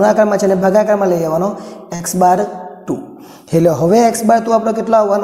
ગુણાકારમાં છે અને ભાગાકારમાં લઈ આવવાનો એક્સ બાર ટુ એટલે હવે એક્સ બાર ટુ આપણો કેટલો આવવાનો